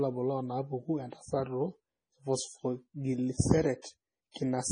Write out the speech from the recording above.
irbulabul onaapuku entasato ePhosphoglycerate kinase?